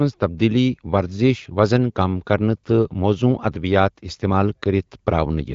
منز تبدیلی ، ورزِش ، وزن كم كرنہٕ تہٕ موضوں ادوِیات استعمال كرِتھ پر٘اونہٕ